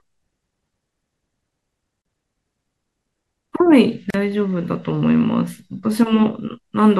はい、大丈夫だと思います。私も何度